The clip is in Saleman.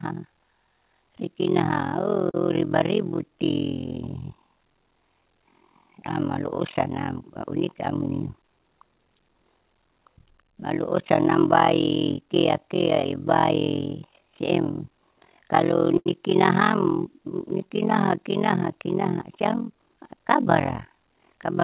kikinaha ohoo ribaributi amalu osanam aunikiam maluosanam bae, keakea ibae siem. Kalo nikinaham nikinaha kinaha kihana siam kabara, kabara